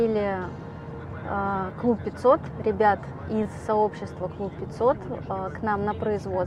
а, Клуб 500, ребят из сообщества Клуб 500 а, к нам на производство,